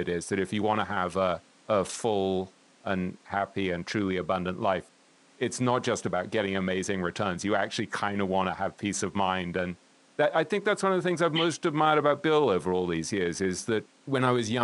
it is that if you want to have a, a full and happy and truly abundant life, it's not just about getting amazing returns. You actually kind of want to have peace of mind. And that, I think that's one of the things I've most admired about Bill over all these years is that when I was